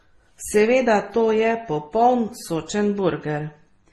Seveda, to je popoln, sočen burger.